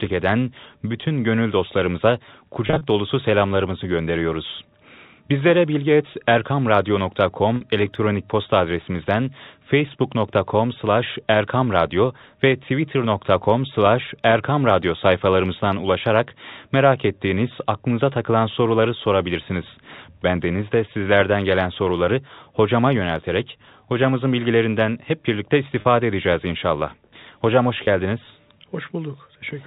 eden bütün gönül dostlarımıza kucak dolusu selamlarımızı gönderiyoruz. Bizlere bilgeet.erkamradyo.com elektronik posta adresimizden facebook.com slash erkamradyo ve twitter.com slash erkamradyo sayfalarımızdan ulaşarak merak ettiğiniz, aklınıza takılan soruları sorabilirsiniz. Bendeniz de sizlerden gelen soruları hocama yönelterek hocamızın bilgilerinden hep birlikte istifade edeceğiz inşallah. Hocam hoş geldiniz. Hoş bulduk. Teşekkür